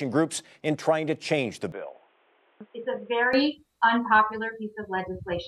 groups in trying to change the bill. It's a very unpopular piece of legislation,